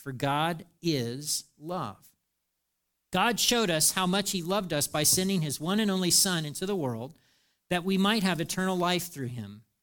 for God is love. God showed us how much He loved us by sending His one and only Son into the world that we might have eternal life through Him.